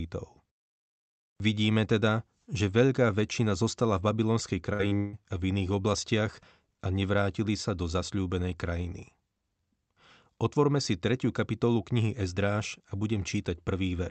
Izraelitov. Vidíme teda, že veľká väčšina zostala v babylonskej krajine a v iných oblastiach a nevrátili sa do zasľúbenej krajiny. Otvorme si tretiu kapitolu knihy Ezdráž a budem čítať prvý